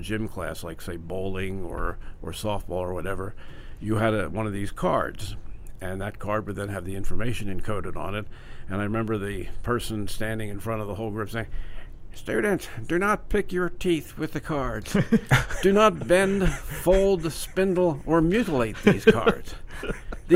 gym class like say bowling or, or softball or whatever you had a, one of these cards and that card would then have the information encoded on it and I remember the person standing in front of the whole group saying, Students, do not pick your teeth with the cards. do not bend, fold, spindle, or mutilate these cards.